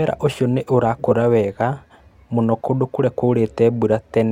u͂cio ni͂ ni u͂raku͂ra wega mu͂no ku͂ndu͂ ku͂ri͂a kwaiyu͂ri͂te mbura tene.